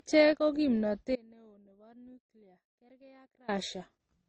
Achek ko kimnatet Rasia.